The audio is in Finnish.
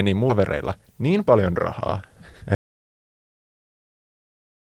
meni mulla kavereilla niin paljon rahaa,